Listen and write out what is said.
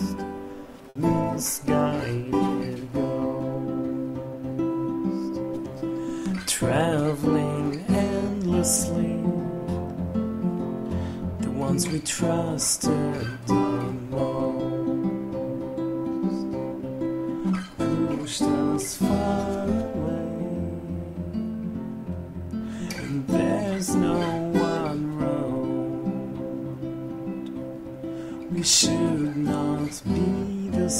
sky it goes, traveling endlessly. The ones we trusted the most pushed us far away, and there's no one road. We should not be